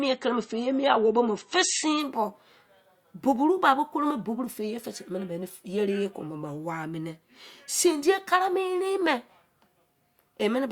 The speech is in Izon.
mien kere musin eye mien awobo mo fen sin bo, bobu ru ba bo koro mene boburu fe ye fesin emene ba ene yere iye bo ke o wu amune. Sin-do kere mo rein me, emene